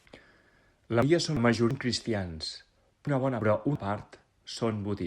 La majoria són cristians però una bona part són